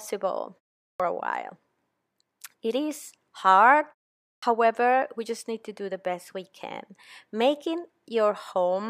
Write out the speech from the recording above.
possible for a while it is hard however we just need to do the best we can making your home